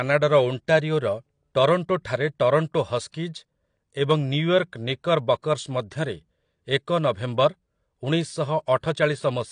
କାନାଡ଼ାର ଓଣ୍ଟାରିଓର ଟରୋଣ୍ଟୋ ଠାରେ Toronto Huskies ଏବଂ ନ୍ୟୁୟର୍କ ନିକରବକର୍ସ ମଧ୍ୟରେ ଏକ ନଭେମ୍ବର, ଉଣେଇଶ ଶହ ଅଠଚାଳିଶ